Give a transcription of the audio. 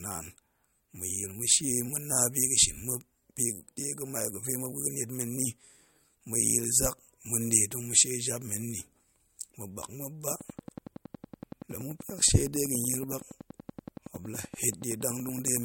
lunaan, ma̱ya̱a̱l ma̱shie ma̱na bi ga̱ shinmuop bi ɗie ga̱mai, ga̱fe muop ga̱ga̱ niet men nni, ma̱ya̱a̱l zak ma̱nt ɗe tong ma̱shie jap men yinn, maɓak muop ba, la ma̱pyak shie dega̱n yir ɓak, muop la het die dangdung de